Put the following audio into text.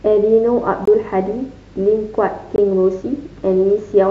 Eddino Abdul Hadi Lim Guat Kheng Rosie and Lee Seow